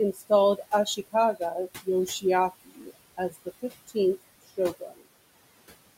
installed Ashikaga Yoshiaki as the fifteenth shogun.